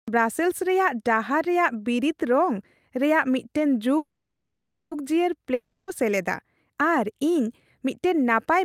Brussels ᱨᱮᱭᱟᱜ ᱰᱟᱦᱟᱨ ᱨᱮᱭᱟᱜ ᱵᱤᱨᱤᱫ ᱨᱚᱝ ᱨᱮᱭᱟᱜ ᱢᱤᱫᱴᱟᱝ ᱡᱩᱜᱽᱡᱤᱭᱟᱹᱲ ᱥᱯᱞᱮᱹᱥ ᱥᱮᱞᱮᱫᱟ ᱟᱨ ᱤᱧ ᱢᱤᱫᱴᱟᱝ ᱱᱟᱯᱟᱭ